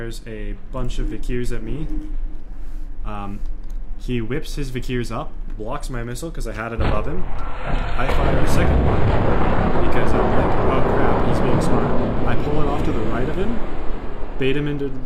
a bunch of Vikhrs at me. Um, he whips his Vikhrs up, blocks my missile because I had it above him. I fire a second one because I'm like, oh crap, he's being smart. I pull it off to the right of him, bait him into